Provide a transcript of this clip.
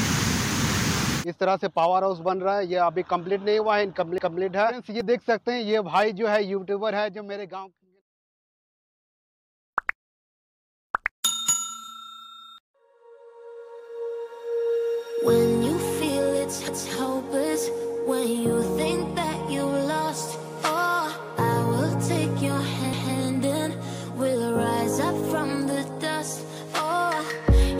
तरह से power house बन रहा है ये अभी कंप्लीट नहीं हुआ है इनकम्प्लीट है ये देख सकते हैं ये भाई जो है यूट्यूबर है जो मेरे गाँव When you feel it's hopeless